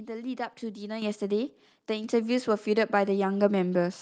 the lead up to dinner yesterday the interviews were fielded by the younger members